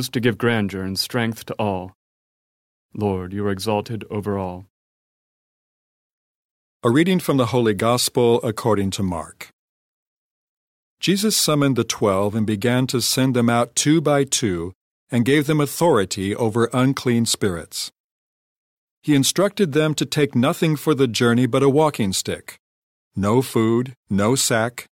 to give grandeur and strength to all. Lord, you are exalted over all. A reading from the Holy Gospel according to Mark. Jesus summoned the twelve and began to send them out two by two and gave them authority over unclean spirits. He instructed them to take nothing for the journey but a walking stick, no food, no sack,